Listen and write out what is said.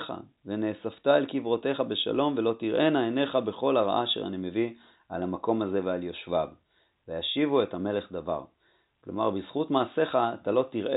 ונאספת אל קברותיך בשלום, ולא תראינה עיניך בכל הרעה אשר אני מביא על המקום הזה ועל יושביו. וישיבו את המלך דבר. כלומר, בזכות מעשיך אתה לא תראה